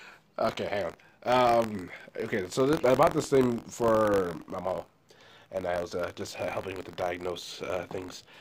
okay, hang on. Um, okay, so th- I bought this thing for my mom, and I was uh, just helping with the diagnose uh, things,